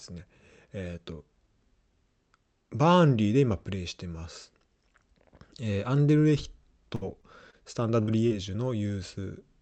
すね。えっ、ー、と、バーンリーで今プレイしてます。えー、アンデルレヒト、スタンダードリエージュの有数、